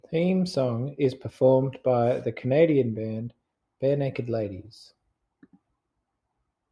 theme song is performed by the Canadian band, Barenaked Ladies.